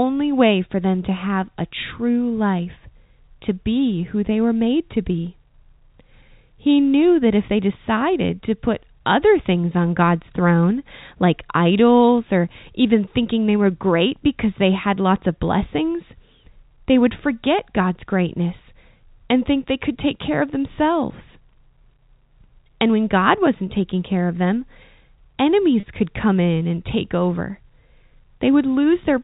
only way for them to have a true life, to be who they were made to be. He knew that if they decided to put other things on God's throne, like idols or even thinking they were great because they had lots of blessings, they would forget God's greatness and think they could take care of themselves. And when God wasn't taking care of them, enemies could come in and take over. They would lose their